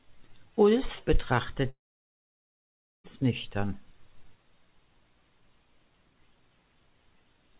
Ulf betrachtet ganz nüchtern.